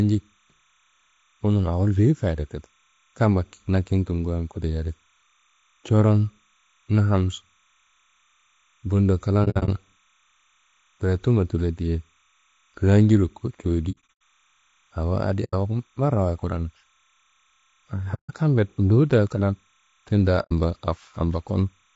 Wunu awo ndowu fayide kida, kamma na kintu gon kude yade, coron na hamsu. Bundo klangan biretuma tullo diye ranjiro cowodi awo adi awo marrawayi kura na, kambe ndowu da klan tin da ambakuno.